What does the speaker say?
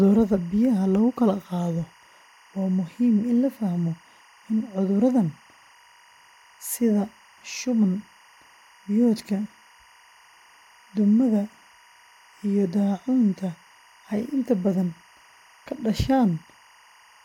cudurrada biyaha lagu kala qaado, waa muhiim in la fahmo in cudurradan sida shuban-biyoodka, duumada, iyo daacuunta ay inta badan ka dhashaan